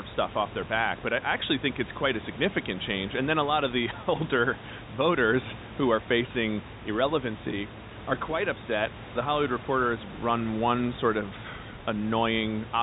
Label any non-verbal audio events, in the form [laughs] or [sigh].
stuff off their back. But I actually think it's quite a significant change. And then a lot of the [laughs] older voters who are facing irrelevancy are quite upset. The Hollywood Reporter has run one sort of annoying op